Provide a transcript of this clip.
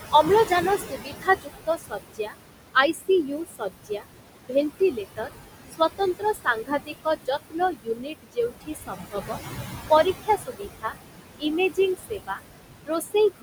ଅମ୍ଳଜାନ ସୁବିଧାଯୁକ୍ତ ଶଯ୍ୟା, ଆଇସିୟୁ ଶଯ୍ୟା, ଭେଣ୍ଟିଲେଟର, ସ୍ୱତନ୍ତ୍ର ସାଂଘାତିକ ଯତ୍ନ ୟୁନିଟ୍ ଯେଉଁଠି ସମ୍ଭବ, ପରୀକ୍ଷା ସୁବିଧା, ଇମେଜିଂ ସେବା, ରୋଷେଇ